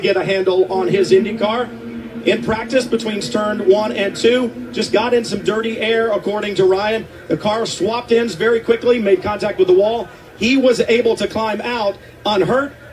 get a handle on his IndyCar. In practice between turn one and two, just got in some dirty air, according to Ryan. The car swapped ends very quickly, made contact with the wall. He was able to climb out unhurt.